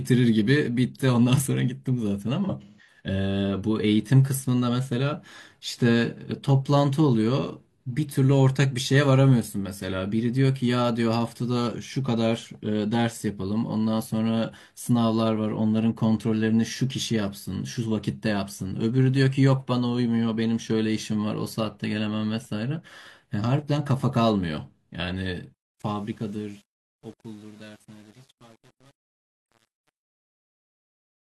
bitirir gibi bitti. Ondan sonra gittim zaten ama eee, bu eğitim kısmında mesela işte e, toplantı oluyor bir türlü ortak bir şeye varamıyorsun mesela. Biri diyor ki ya diyor haftada şu kadar e, ders yapalım. Ondan sonra sınavlar var. Onların kontrollerini şu kişi yapsın, şu vakitte yapsın. Öbürü diyor ki yok bana uymuyor. Benim şöyle işim var. O saatte gelemem vesaire. Yani harbiden kafa kalmıyor. Yani fabrikadır, okuldur, dershanedir hiç fark etmez. Bu mental nasıl koruyacağız